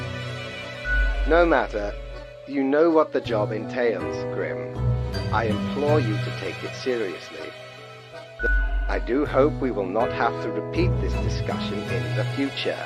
No matter, you know what the job entails, Grim. I implore you to take it seriously. I do hope we will not have to repeat this discussion in the future.